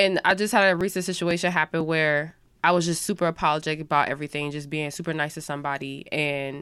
and I just had a recent situation happen where I was just super apologetic about everything, just being super nice to somebody. And